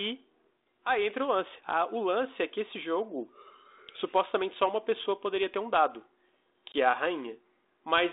Aí entra o lance. Ah, o lance é que esse jogo, supostamente só uma pessoa poderia ter um dado, que é a rainha. Mas